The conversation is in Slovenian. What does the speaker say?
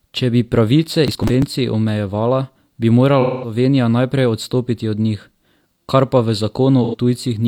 Če bi pravice iz konvencij omejevala, bi morala Slovenija najprej odstopiti od njih, kar pa v zakonu o tujcih